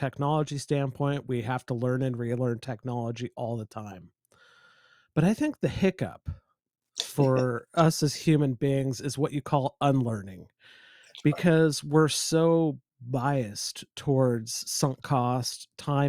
technology standpoint we have to learn and relearn technology all the time but i think the hiccup for us as human beings is what you call unlearning because we're so biased towards sunk cost time